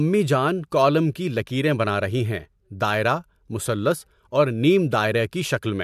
امی جان کالم کی لکیریں بنا رہی ہیں دائرہ، مثلث اور نیم دائرہ کی شکل میں۔